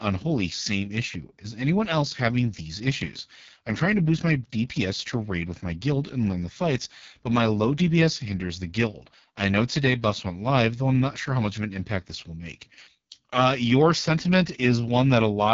Unholy, same issue. Is anyone else having these issues? I'm trying to boost my DPS to raid with my guild and learn the fights, but my low DPS hinders the guild. I know today buffs went live, though I'm not sure how much of an impact this will make. Uh, your sentiment is one that a lot